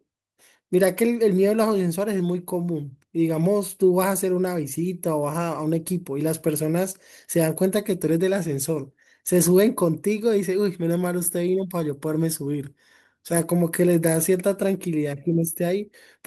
Mira que el, el miedo de los ascensores es muy común. Digamos, tú vas a hacer una visita o vas a, a un equipo y las personas se dan cuenta que tú eres del ascensor. Se suben contigo y dicen, uy, menos mal usted vino para yo poderme subir. O sea, como que les da cierta tranquilidad que uno esté ahí.